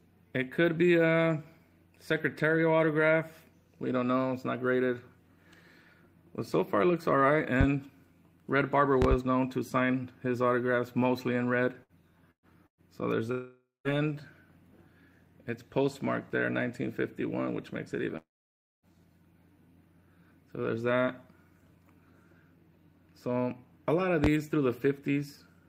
It could be a secretarial autograph. We don't know. It's not graded. But so far, looks all right. And Red Barber was known to sign his autographs mostly in red. So there's And it's postmarked there, 1951, which makes it even So there's that. So a lot of these through the 50s